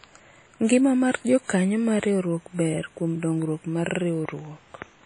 ngima mar jokanyo mar riwruok ber kuom dongruok mar riwruok